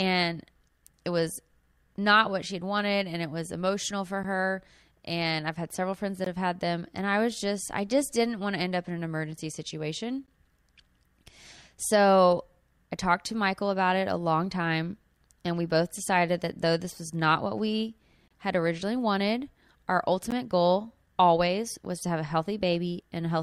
and it was not what she'd wanted, and it was emotional for her and I've had several friends that have had them. And I was just, I just didn't want to end up in an emergency situation. So I talked to Michael about it a long time, and we both decided that though this was not what we had originally wanted, our ultimate goal always was to have a healthy baby and a